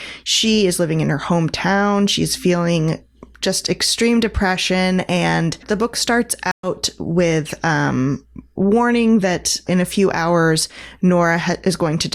She is living in her hometown. She's feeling just extreme depression. And the book starts out with um, warning that in a few hours, Nora ha- is going to